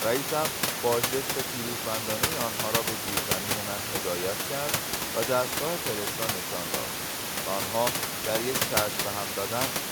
رئیسم با ژست پیروزمندانه آنها را به زیرزمین من هدایت کرد و دستگاه پرس را نشان داد و آنها در یک چشم به هم زدن